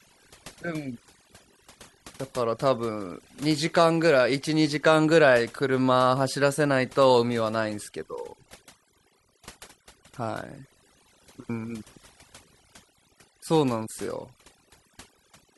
でもだから多分、2時間ぐらい、1、2時間ぐらい車走らせないと海はないんですけど、はい。うん。そうなんですよ。